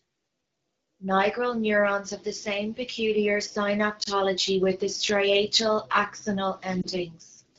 Nigral neurons have the same peculiar synaptology with the striatal axonal endings.